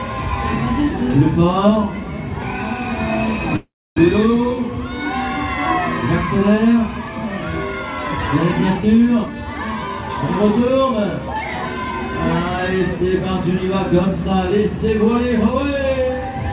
Le port. Vélo. L'accélère. La signature. On retourne. Allez, c'est parti, on y va comme ça. laissez voler.